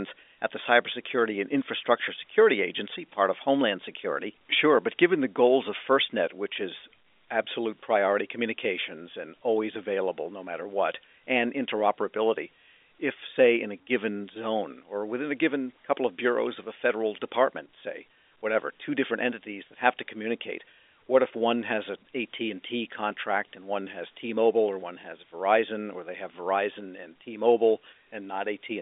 at the Cybersecurity and Infrastructure Security Agency, part of Homeland Security. Sure, but given the goals of FirstNet, which is absolute priority communications and always available no matter what, and interoperability, if, say, in a given zone or within a given couple of bureaus of a federal department, say, whatever, two different entities that have to communicate. What if one has an AT&T contract and one has T-Mobile or one has Verizon or they have Verizon and T-Mobile and not